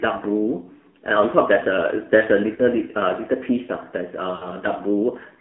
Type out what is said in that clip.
dark blue and on top there's a there's a little lid uh little piece lah that's uh dark blue